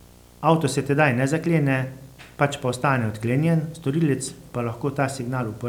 Avto se tedaj ne zaklene, pač pa ostane odklenjen, storilec pa lahko ta signal